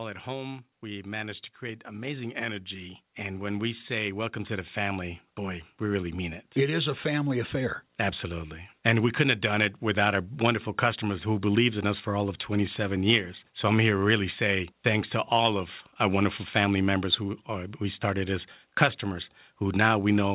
it home we manage to create amazing energy. And when we say welcome to the family, boy, we really mean it. It is a family affair. Absolutely. And we couldn't have done it without our wonderful customers who believed in us for all of 27 years. So I'm here to really say thanks to all of our wonderful family members who are, we started as customers who now we know